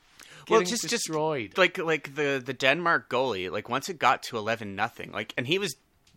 well, just destroyed. Just, like like the the Denmark goalie, like once it got to eleven nothing, like and he was,